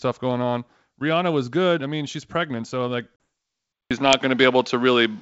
stuff going on Rihanna was good. I mean, she's pregnant, so like she's not going to be able to really